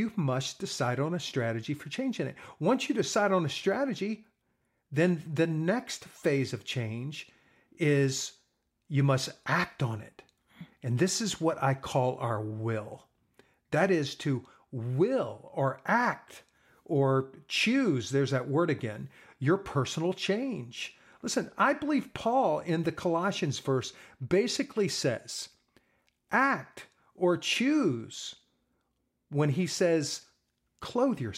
you must decide on a strategy for changing it once you decide on a strategy then the next phase of change is you must act on it and this is what i call our will that is to will or act or choose, there's that word again, your personal change. Listen, I believe Paul in the Colossians verse basically says, act or choose when he says, clothe